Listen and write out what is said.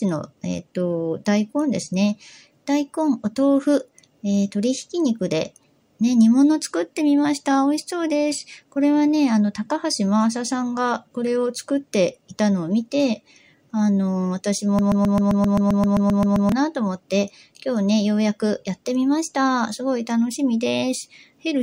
の、えっ、ー、と、大根ですね。大根、お豆腐、えー、鶏ひき肉で、ね、煮物作ってみました。美味しそうです。これはね、あの、高橋真麻さんがこれを作っていたのを見て、あの私も、なと思って、今日ね、ようやくやってみました。すごい楽しみです。ヘル